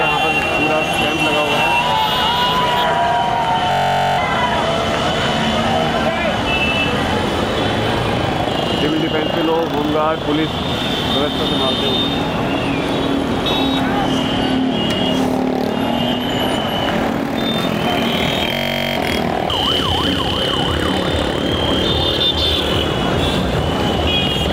हुए civil defence यहाँ पर पूरा कैंप लगा हुआ है सिविल डिफेंस के लोग होमगार्ड पुलिस व्यवस्था संभालते हुए